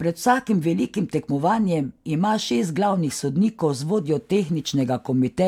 Pred vsakim velikim tekmovanjem ima šest glavnih sodnikov z vodjo tehničnega komiteja